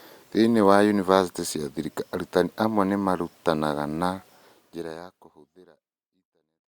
Thĩinĩ wa yunivasĩtĩ cia thirikari, arutani amwe nĩ marutanaga na njĩra ya kũhũthĩra intaneti